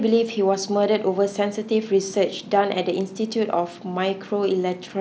believe he was murdered over sensitive research done at the Institute of Microelectronics